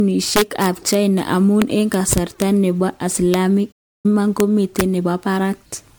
kampunishek kap China amun eng kaseretet nebo isilamiek iman komiten nebo barit